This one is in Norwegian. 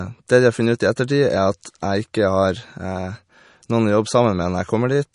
Det de har funnet ut i ettertid, er at jeg ikke har noen å jobbe sammen med når jeg kommer dit.